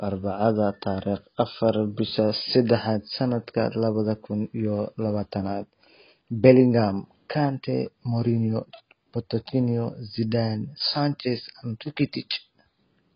Arbacada tariq afar bisha sedaxad sanadka labada kun iyo labatanad: Bellingham, Kane, Mourinho, Pochettino, Zidane, Sanchez, Rakitic